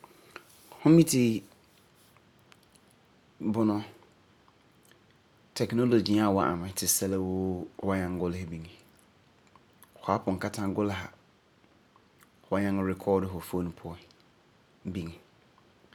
Hu mi ti, bunɔ, technology ti sɛla woo hu wan nyaŋɛ gulesɛ biŋɛ. Hu san bun ka tana gulesa, hu wa nyaŋɛ recordi iŋɛ fu phone puan biŋɛ.